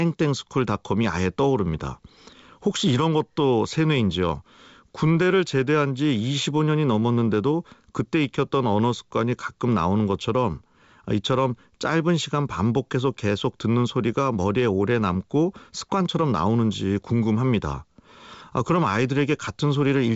땡땡스쿨닷컴이 아예 떠오릅니다. 혹시 이런 것도 세뇌인지요? 군대를 제대한 지 25년이 넘었는데도 그때 익혔던 언어 습관이 가끔 나오는 것처럼 아, 이처럼 짧은 시간 반복해서 계속 듣는 소리가 머리에 오래 남고 습관처럼 나오는지 궁금합니다. 아, 그럼 아이들에게 같은 소리를